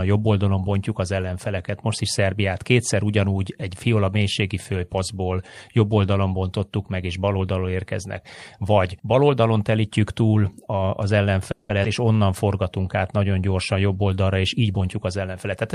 a jobb oldalon bontjuk az ellenfeleket. Most is Szerbiát kétszer ugyanúgy egy fiola mélységi főpaszból jobb oldalon bontottuk meg, és bal oldalon érkeznek. Vagy bal oldalon telítjük túl a, az ellenfelet, és onnan forgatunk át nagyon gyorsan jobb oldalra, és így bontjuk az ellenfelet. Tehát